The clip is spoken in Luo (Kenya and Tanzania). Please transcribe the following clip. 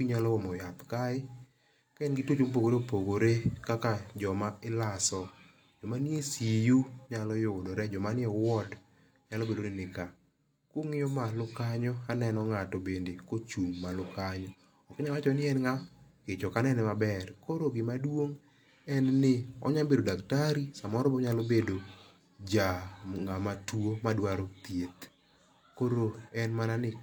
inyalo omo yath kae ka in gi tuoche mopogore opogore kaka joma ilaso, joma nie CU nyalo yudore, joma nie ward nyalo bedo ni nika. Ka wang'iyo malo kanyo aneno ng'ato bende kochung' malo kanyo. Ok anyal wacho ni en ng'a nikech ok anene maber, koro gima duong' en ni onyalo bedo daktari samoro be onyalo bedo ja ng'ama tuo madwaro thieth. Koro en mana